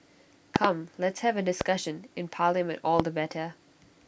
come let's have A discussion in parliament all the better